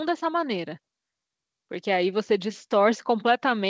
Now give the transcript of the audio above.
dessa maneira, porque aí você distorce completamente